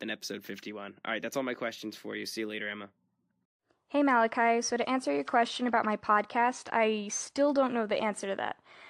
in episode 51? All right, that's all my questions for you. See you later, Emma. Hey, Malachi. So, to answer your question about my podcast, I still don't know the answer to that.